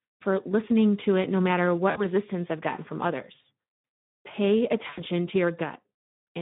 for listening to it no matter what resistance I've gotten from others. Pay attention to your gut in